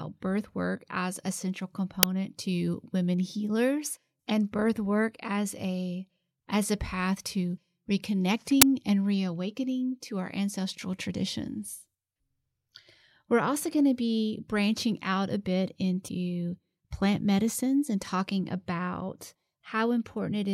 birth work as a central component to women healers and birth work as a as a path to reconnecting and reawakening to our ancestral traditions. We're also going to be branching out a bit into plant medicines and talking about how important it